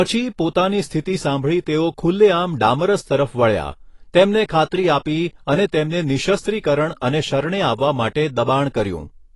પછી, પોતાની સ્થિતિ સાંભળી તેઓ ખુલ્લેઆમ ડામરસ તરફ વળ્યા, તેમને ખાતરી આપી અને તેમને નિઃશસ્ત્રીકરણ અને શરણે આવવા માટે દબાણ કર્યું.